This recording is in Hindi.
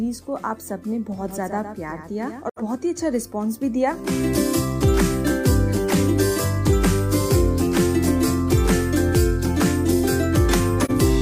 सीरीज को आप सबने बहुत ज्यादा प्यार दिया और बहुत ही अच्छा रिस्पॉन्स भी दिया